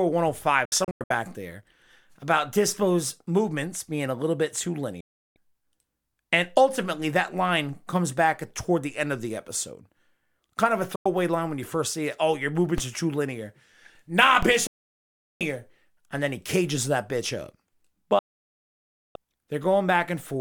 105, somewhere back there, about Dyspo's movements being a little bit too linear. And ultimately, that line comes back toward the end of the episode. Kind of a throwaway line when you first see it. Oh, your movements are too linear. Nah, bitch, linear. And then he cages that bitch up. But they're going back and